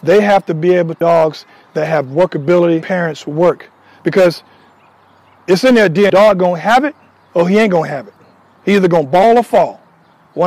they have to be able dogs that have workability, parents work. Because it's in their DNA. dog gonna have it or he ain't gonna have it. He either gonna ball or fall, one